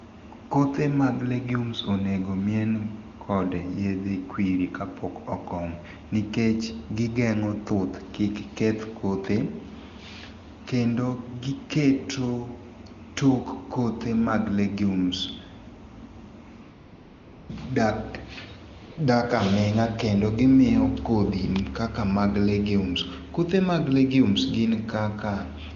Kothe mag legumes onego omien kod yedhe kwiri kapok okom nikech gigeng'o thuth kik keth kothe kendo giketo tok kothe mag legumes dak aming'a kendo gimiyo kodhi kaka mag legumes kothe mag legumes gin kaka